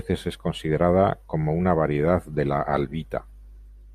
veces es considerada como una variedad de la albita.